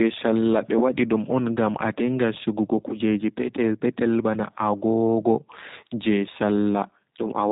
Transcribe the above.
jei salla ɓewadi dum on gam adinga sigugo kujeji petel petel ɓana agogo jei salla dum